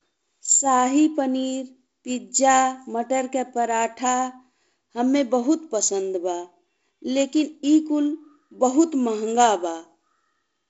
शाही paneer, pizza, मटर के पराठा हम्मे बहुत पसंद बा, लेकिन ई कुल बहुत महंगा बा।